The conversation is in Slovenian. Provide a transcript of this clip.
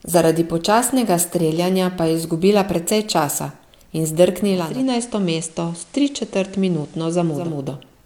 Zaradi počasnega streljanja pa je izgubila precej časa in zdrknila na trinajsto mesto s tričetrtminutno zamudo.